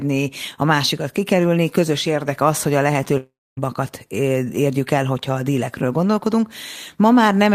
a másikat kikerülni, közös érdek az, hogy a lehető legjobbakat érjük el, hogyha a dílekről gondolkodunk. Ma már nem